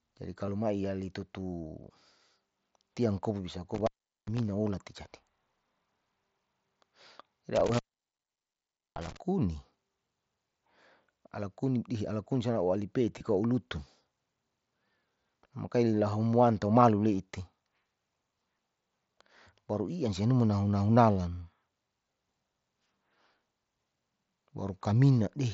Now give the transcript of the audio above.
lau alakuni, alakuni tihi ala kuning tihi ala peti ko ulutu makai lahamwan tomalu leit baru ian sian numu nahu nahu nalan. baru kamina deh